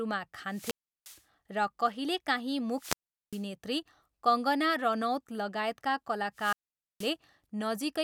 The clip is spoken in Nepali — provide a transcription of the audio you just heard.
र कहिलेकाहीँ अभिनेत्री कङ्गना रनौत लगायतका नजिकैको